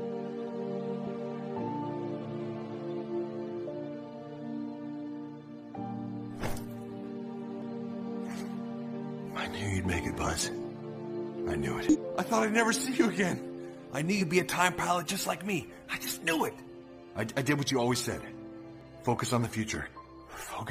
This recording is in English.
I knew you'd make it, Buzz. I knew it. I thought I'd never see you again. I knew you'd be a time pilot just like me. I just knew it. I, I did what you always said. Focus on the future. Focus